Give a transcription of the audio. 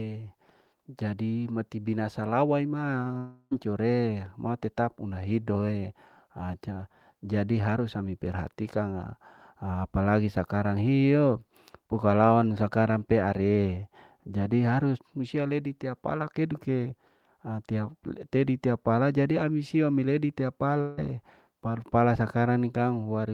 jadi mati binasa lawai ima ancor ee ma tetap una hidoee aca jadi haru ami perhatikang apalagi sakarang hio pokalawanu sakarang peare jadi harus musia ledi tena pala keduke, ha tiap tedi tia palae, pala sakarang ni kang wari